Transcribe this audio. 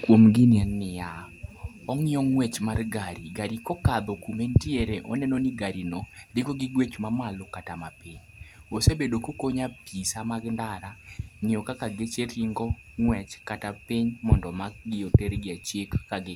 kuom gini en niya ong'iyo ng'wech mar gari gari kokalo kuma entiere oneno ni gari no ringo gi ng'wech mamalo kata mapiny. Osebedo kokonyo apisa mag ndara ng'iyo kaka ng'wech kata piny mondo omak gi otergi e chik ka